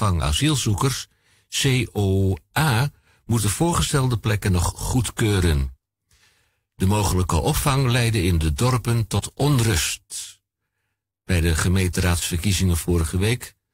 Asielzoekers, COA, moet de voorgestelde plekken nog goedkeuren. De mogelijke opvang leidde in de dorpen tot onrust. Bij de gemeenteraadsverkiezingen vorige week